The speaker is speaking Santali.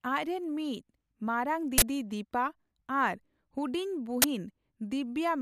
ᱟᱡ ᱨᱮᱱ ᱢᱤᱫ ᱢᱟᱨᱟᱝ ᱫᱤᱫᱤ ᱫᱤᱯᱟ ᱟᱨ ᱦᱩᱰᱤᱧ ᱵᱩᱦᱤᱱ ᱫᱤᱵᱽᱵᱟ